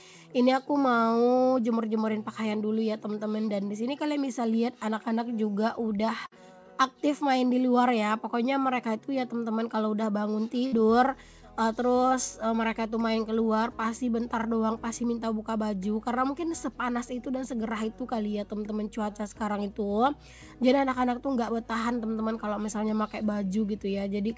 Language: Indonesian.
Ini aku mau jemur-jemurin pakaian dulu ya teman-teman dan di sini kalian bisa lihat anak-anak juga udah aktif main di luar ya. Pokoknya mereka itu ya teman-teman kalau udah bangun tidur uh, terus uh, mereka itu main keluar pasti bentar doang pasti minta buka baju karena mungkin sepanas itu dan segerah itu kali ya teman-teman cuaca sekarang itu jadi anak-anak tuh nggak bertahan teman-teman kalau misalnya pakai baju gitu ya jadi